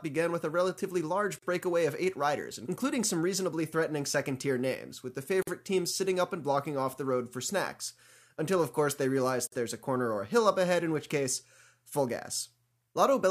began with a relatively large breakaway of eight riders, including some reasonably threatening second-tier names, with the favorite teams sitting up and blocking off the road for snacks, until of course they realize there's a corner or a hill up ahead, in which case, full gas. Lotto